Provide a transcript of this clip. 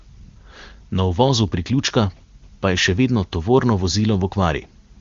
Na uvozu priključka pa je še vedno tovorno vozilo v okvari.